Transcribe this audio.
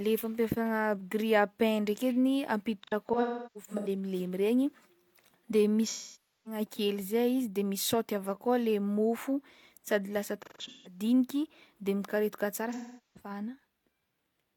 Ny fampiafagna grille à pain draiky ediny ampiditra akao le mofo malemilemy regny de misy kely zay izy de misaoty avy akao le mofo sady lasa tranche madiniky de mikaretoka tsara mafana.